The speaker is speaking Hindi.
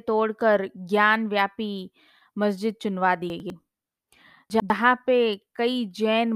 तोड़कर ज्ञानव्यापी मस्जिद चुनवा दी गई। जहाँ पे कई जैन